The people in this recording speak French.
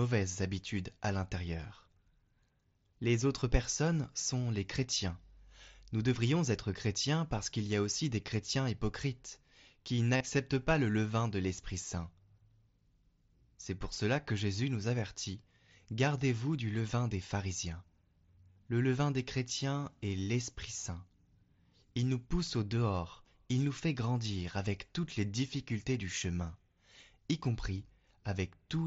mauvaises habitudes à l'intérieur. Les autres personnes sont les chrétiens. Nous devrions être chrétiens parce qu'il y a aussi des chrétiens hypocrites, qui n'acceptent pas le levain de l'Esprit Saint. C'est pour cela que Jésus nous avertit Gardez-vous du levain des pharisiens. Le levain des chrétiens est l'Esprit Saint. Il nous pousse au dehors, il nous fait grandir avec toutes les difficultés du chemin, y compris avec tous